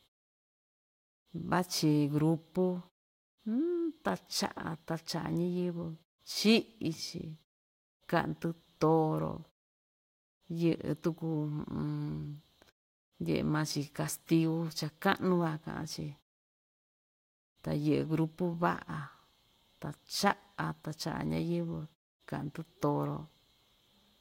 Vachi grupu tacha'a tacha'a ñiyɨvɨ chi'i‑chi ka'ndɨ toro yɨ'ɨ tuku ndye'e maa‑chi kastiu cha ka'nu va ka'an‑chi ta yɨ'ɨ grupu va'a tacha'a tacha'a ñayɨvɨ ka'ndɨ toro,